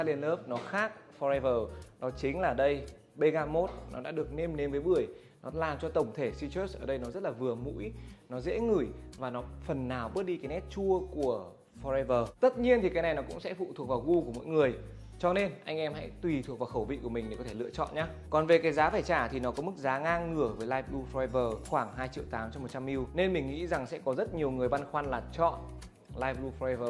Silent Love nó khác Forever đó chính là đây Bergamot nó đã được nêm nếm với bưởi nó làm cho tổng thể citrus ở đây nó rất là vừa mũi nó dễ ngửi và nó phần nào bớt đi cái nét chua của Forever tất nhiên thì cái này nó cũng sẽ phụ thuộc vào gu của mỗi người cho nên anh em hãy tùy thuộc vào khẩu vị của mình để có thể lựa chọn nhé. Còn về cái giá phải trả thì nó có mức giá ngang ngửa với Live Blue Forever khoảng 2 triệu 8 cho 100 ml nên mình nghĩ rằng sẽ có rất nhiều người băn khoăn là chọn Live Blue Forever